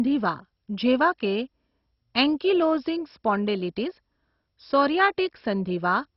સંધિવા જેવા કે ankylosing spondylitis, psoriatic સંધિવા,